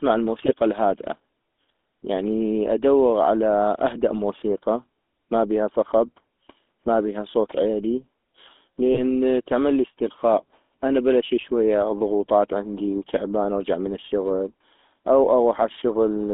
اسمع الموسيقى الهادئة - يعني ادوغ على اهدئ موسيقى ، مابيها صخب ، مابيها صوت عيلي - لان تعملي استرخاء، أنا بلا شي ضغوطات عندي وتعبان ارجع من الشغل أو اغوح